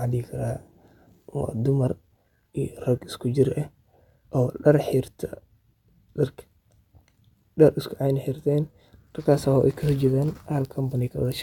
waxan sihi karaa wa dumar iyo rag iskujir ah, oo dar hirtay oo dar iskuceen eh hirteen, darkas oo hal company jogaan oo kawada